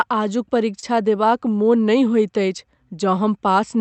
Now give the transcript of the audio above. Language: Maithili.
आजुक क परीक्षा देबा क मन नहि होइत अछि। जँ हम पास